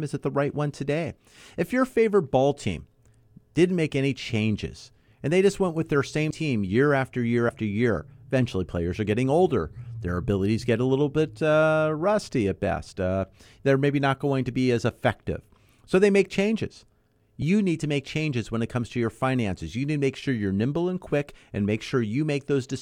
Is it the right one today? If your favorite ball team didn't make any changes and they just went with their same team year after year after year, eventually players are getting older their abilities get a little bit uh, rusty at best. Uh, they're maybe not going to be as effective. So they make changes. You need to make changes when it comes to your finances. You need to make sure you're nimble and quick and make sure you make those